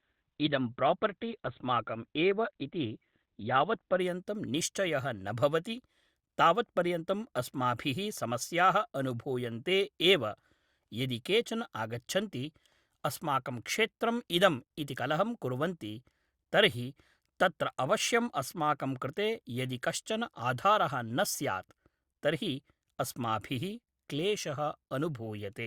इदं प्रापर्टि अस्माकम् एव इति यावत्पर्यन्तं निश्चयः न भवति तावत्पर्यन्तम् अस्माभिः समस्याः अनुभूयन्ते एव यदि केचन आगच्छन्ति अस्माकं क्षेत्रम् इदम् इति कलहं कुर्वन्ति तर्हि तत्र अवश्यं अस्माकं कृते यदि कश्चन आधारः न स्यात् तर्हि अस्माभिः क्लेशः अनुभूयते